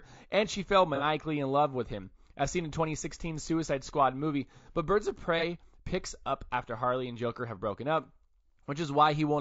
and she fell maniacally in love with him, as seen in 2016's Suicide Squad movie. But Birds of Prey picks up after Harley and Joker have broken up, which is why he won't